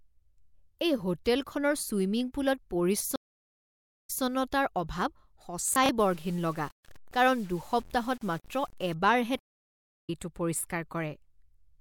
এই হোটেলখনৰ ছুইমিং পুলত পৰিচ্ছন্নতাৰ অভাৱ সঁচাই বৰ ঘিণ লগা কাৰণ দুসপ্তাহত মাত্ৰ এবাৰহে এইটো পৰিষ্কাৰ কৰে।